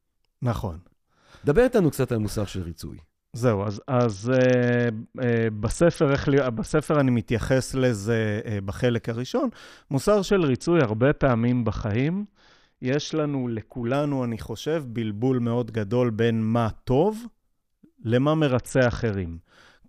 נכון. דבר איתנו קצת על מושג של ריצוי. זהו, אז, אז אה, אה, בספר, איך, בספר אני מתייחס לזה אה, בחלק הראשון. מוסר של ריצוי הרבה פעמים בחיים, יש לנו, לכולנו, אני חושב, בלבול מאוד גדול בין מה טוב למה מרצה אחרים.